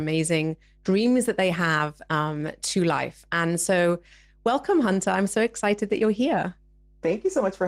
amazing dreams that they have um, to life. And so, welcome, Hunter. I'm so excited that you're here. Thank you so much for